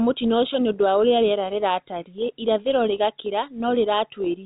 mũtino ũcio nĩ ũndũ wa ũrĩa rĩera rĩatariĩ irathĩro riĩ Gakĩra no rĩratuĩrio